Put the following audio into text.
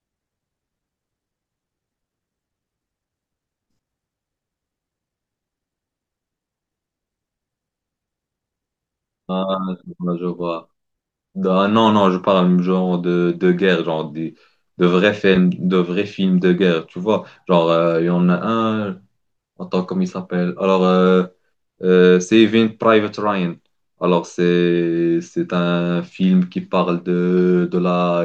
Ah, je vois. je vois. Ah, non, non, je parle genre de, de guerre, genre des, de vrais films, de vrais films de guerre, tu vois. Genre, euh, il y en a un. Attends, comment il s'appelle? Alors, euh, euh, Saving Private Ryan. Alors, c'est, c'est un film qui parle de, de la